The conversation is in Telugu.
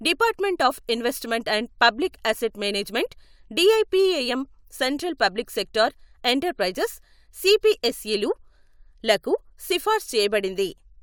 Department of investment and public asset management DIPAM central public sector enterprises సిపిఎస్ఈలు లకు సిఫార్సు చేయబడింది.